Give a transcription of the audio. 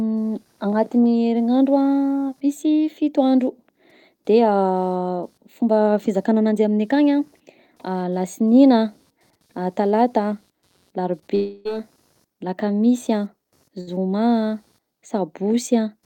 Agnatin'ny herinandro a misy fito andro, deha fomba fizakana ananjy amignay akagny a: alasinainy a; a talata a, larobià, lakamisy a, zoma a, sabosy a,